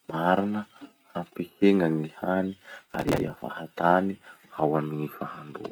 marina hampihena gny hany ariaria fahatany ao amin'ny fahandroa